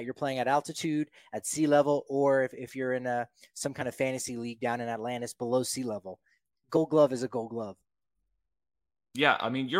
you're playing at altitude, at sea level, or if, if you're in a, some kind of fantasy league down in Atlantis below sea level. Gold glove is a gold glove. Yeah, I mean, you're